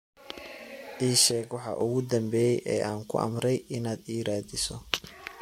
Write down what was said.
ii sheeg waxa ugu dambeeya ee aan ku amray inaad ii raadiso